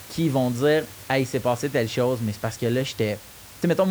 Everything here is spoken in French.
qui vont dire Hey, c'est passé telle chose, mais c'est parce que là, j'étais mettons, mon